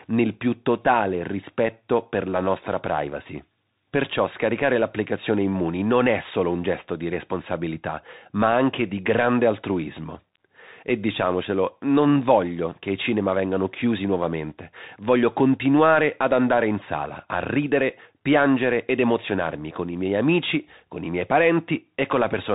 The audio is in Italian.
nel più totale rispetto per la nostra privacy. Perciò scaricare l'applicazione Immuni non è solo un gesto di responsabilità, ma anche di grande altruismo. E diciamocelo, non voglio che i cinema vengano chiusi nuovamente, voglio continuare ad andare in sala, a ridere, piangere ed emozionarmi con i miei amici, con i miei parenti e con la persona